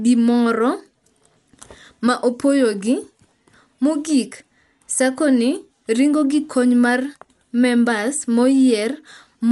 gimoro ma opoyogi .Mogik SACCO ni ringo gi kony mar members moyier